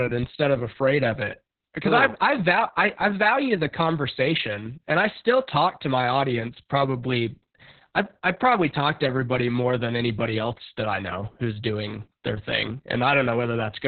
it instead of afraid of it because I I, val- I I value the conversation, and I still talk to my audience probably I I probably talk to everybody more than anybody else that I know who's doing their thing. And I don't know whether that's good